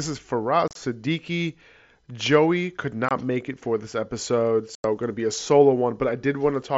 is Faraz Siddiqi. Joey could not make it for this episode, so going to be a solo one, but I did want to talk